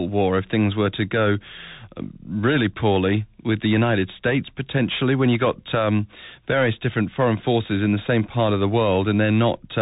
war if things were to go really poorly with the United States potentially when you got um, various different foreign forces in the same part of the world and they're not